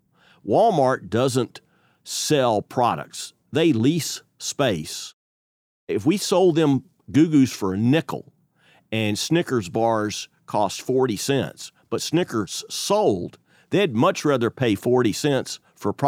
Walmart doesn't sell products, they lease space. If we sold them Goo Goos for a nickel and Snickers bars cost 40 cents, but Snickers sold, they'd much rather pay 40 cents for a